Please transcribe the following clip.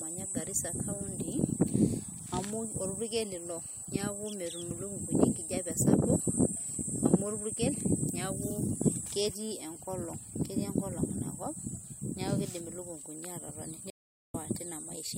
oomanya garisa kaunti. amu orpukel ilo. neeku metum iluknkuni enkijiape sapuk, amu orpukel, neeku ketii enkolong' ina kop. neeku kidim iluknkuni aatotoni, maisha